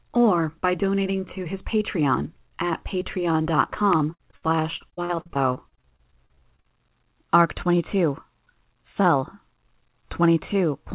or by donating to his Patreon at patreon.com slash wildbow. Arc 22 Cell 22.2